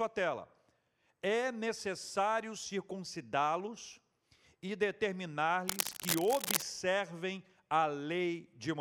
tela. É necessário circuncidá-los e determinar-lhes que observem a lei de